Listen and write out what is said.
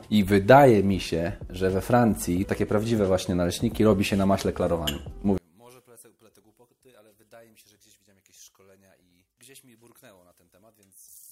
i wydaje mi mi się, że we Francji takie prawdziwe właśnie naleśniki robi się na maśle klarowanym. Mówię, może plecę, plecę głupoty, ale wydaje mi się, że gdzieś widziałem jakieś szkolenia i gdzieś mi burknęło na ten temat, więc